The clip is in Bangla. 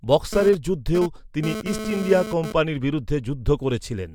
বক্সারের যুদ্ধেও তিনি ইস্ট ইন্ডিয়া কোম্পানির বিরুদ্ধে যুদ্ধ করেছিলেন।